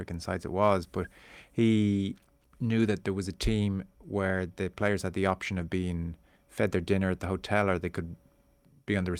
African sides it was. But he knew that there was a team where the players had the option of being fed their dinner at the hotel or they could be on the